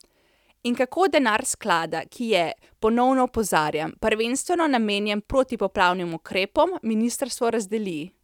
In kako denar sklada, ki je, ponovno opozarjam, prvenstveno namenjen protipoplavnim ukrepom, ministrstvo razdeli?